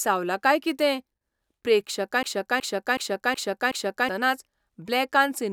पिसावला काय कितें? प्रेक्षकांचें तपासनासतनाच ब्लॅकान